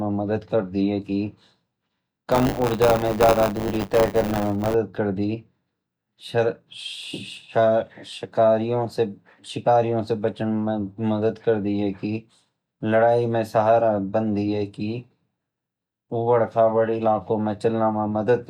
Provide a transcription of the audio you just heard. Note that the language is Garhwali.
मई मदत करदी यैकि कम ऊर्जा में ज़ादा दुरी तये करने मई मदत करदिकृदि यैकि लड़ाई मई सहरी बनती यैकि उबड़ खाबड़ माँ मदत